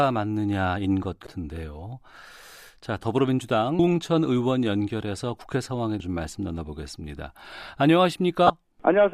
맡느냐인 것 같은데요. 자, 더불어민주당 조웅천 의원 연결해서 국회 상황에 좀 말씀 나눠보겠습니다. 안녕하십니까? 안녕하세요.